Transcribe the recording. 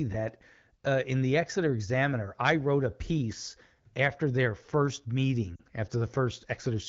that uh, in the Exeter Examiner, I wrote a piece after their first meeting, after the first Exeter